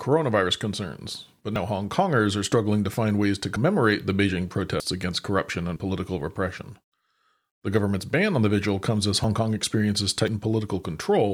coronavirus concerns, but now Hong Kongers are struggling to find ways to commemorate the Beijing protests against corruption and political repression. The government's ban on the vigil comes as Hong Kong experiences tightened political control,